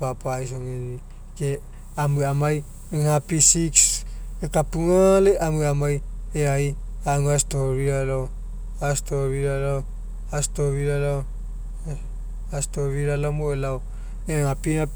apa'aisoge ke amue amai egapi six ekapuga aga lai amje amai e'ai a'story alao a'story laolao a'story laolao a'story laolao mo elao egapigapi